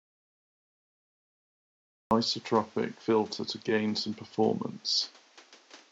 anisotropic filter to gain some performance.